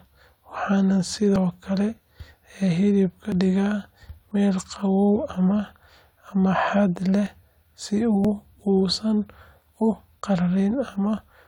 Waxaan sidoo kale hilibka dhigaa meel qabow ama hadh leh si uu uusan u qallalin ama